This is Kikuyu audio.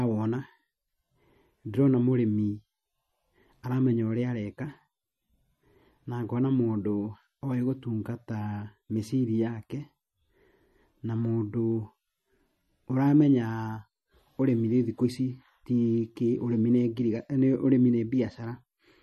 ndawona ndĩrona mũrĩmi aramenya ũrĩa areka na ngona mũndũ oĩ gũtungata mĩciri yake, na mũndũ ũramenya ũrĩmi rĩ thikũ ici ti kĩ ũrĩmi nĩ ngiriga nĩ ũrĩmi nĩ mbiacara.